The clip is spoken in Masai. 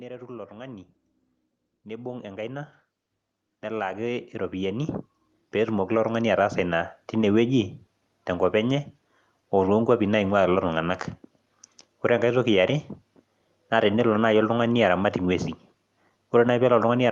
neretu oltungani neelaki iropiyani tenkop enye otoo inkwapi naing'ua lelo tung'anak ore enkae toki yare naa tenelo naaji oltung'ani aramat ing'uesin, ore peelo naaji oltung'ani